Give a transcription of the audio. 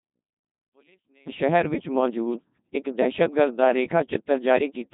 police ਨੇ ਸ਼ਹਿਰ ਵਿੱਚ ਮੌਜੂਦ ਇੱਕ ਦਹਿਸ਼ਤਗਰਦ ਦਾ ਰੇਖਾ ਚਿੱਤਰ ਜਾਰੀ ਕੀਤਾ